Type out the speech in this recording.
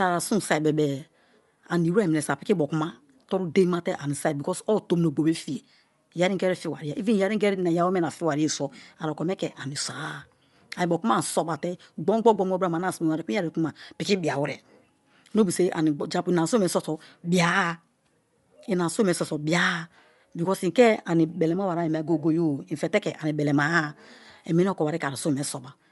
arusun soi̱ bebe-e animi were meniso a piki i biokuma toru deimate ani soi̱ because owu tomina ogbobe fiye yeri ingeri fiya even yeri ingeri na iyawome na fiwariye so a okome ke so-a, a̱ ibiokuma ani so ba te gbon gbon bra ane ani simewaeiye te i anekuma piki biawere japu i̱ arusun me so̱ so̱ bia because ị ke ani belema wa yeme goye-goye i̱ fete ani belema-a i̱ meni o̱kowari ke ane sun me soba.